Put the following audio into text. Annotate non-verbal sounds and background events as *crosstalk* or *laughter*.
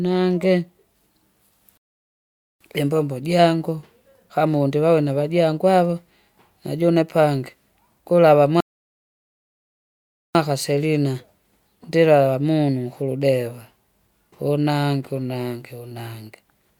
Imbombo jangu, *noise* kama undivavone vajangu ava, najune pangi, kulava mwaka selina *noise* ndila munyu kuludewa, unange unange unange,